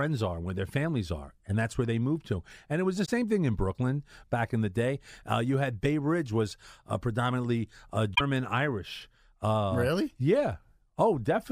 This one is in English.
friends are, where their families are, and that's where they moved to. And it was the same thing in Brooklyn back in the day. Uh, you had Bay Ridge was uh, predominantly uh, German Irish. Uh, really? Yeah, Oh, definitely,